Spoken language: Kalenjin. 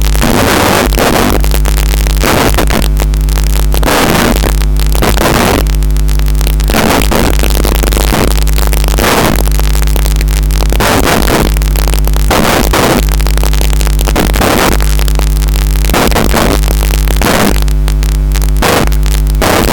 asi kenyorchingei tuguchuton ko Makat ketindoi rabisiek Che kialen en betut aboisien chepkondok Che ititoi bogol aeng en